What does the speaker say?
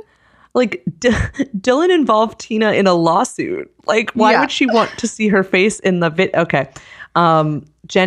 Like D- Dylan involved Tina in a lawsuit. Like, why yeah. would she want to see her face in the vid? Okay. Um, Jenny